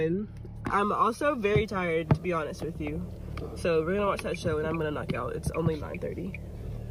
fun. I'm also very tired, to be honest with you. So we're gonna watch that show and I'm gonna knock out. It's only 9.30.